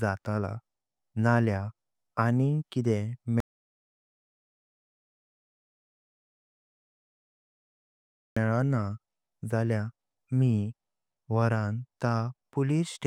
जातला नाल्या आनीं किदे मळेना जाल्या मी वारान ता पोलिसे